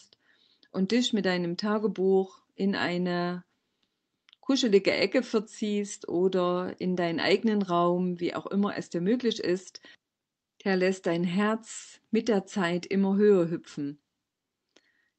und dich mit deinem Tagebuch in eine kuschelige Ecke verziehst oder in deinen eigenen Raum, wie auch immer es dir möglich ist, der lässt dein Herz mit der Zeit immer höher hüpfen.